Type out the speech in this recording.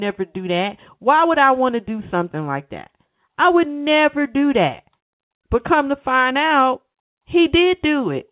never do that why would i want to do something like that i would never do that but come to find out he did do it